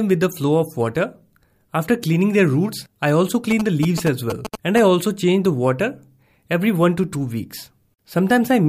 them with the flow of water. After cleaning their roots, I also clean the leaves as well. And I also change the water every 1 to 2 weeks. Sometimes I